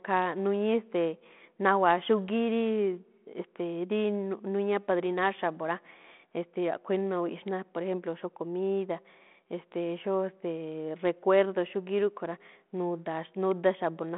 khaa, nuñi̱í ste̱e̱, nawa̱a xúgíí ríí, e̱ste̱e̱, rí nu- nuñi̱í apadrináár xa̱bo̱ rá, e̱ste̱e̱. A̱ꞌkhue̱n nawixná, por ejemplo xóo comida, e̱ste̱e̱, xóo e̱ste̱e̱e̱, recuerdo, xúgíí rúꞌkho̱ rá, nuda̱a, nuda xa̱bo̱